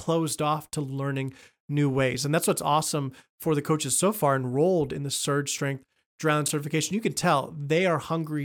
closed off to learning new ways. And that's what's awesome for the coaches so far enrolled in the Surge Strength Dryland certification. You can tell they are hungry